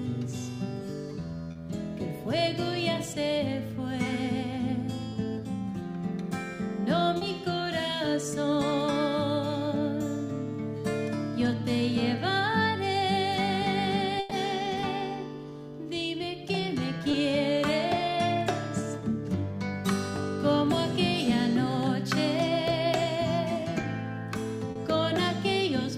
que el fuego ya se fue no mi corazón